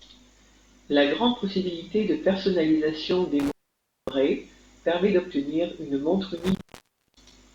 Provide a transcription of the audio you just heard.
La grande possibilité de personnalisation des Obrey permet d'obtenir une montre